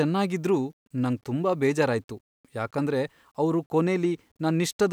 ಚೆನ್ನಾಗಿದ್ರೂ ನಂಗ್ ತುಂಬಾ ಬೇಜಾರಾಯ್ತು, ಯಾಕಂದ್ರೆ ಅವ್ರು ಕೊನೇಲಿ ನನ್ನಿಷ್ಟದ್